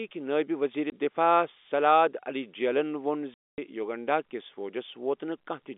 ہکہِ نٲئب وزیرِ دِفاع صلاد علی جیلَن ووٛن یوگنڈا كِس فوجَس ووت نہٕ کانٛہہ تہِ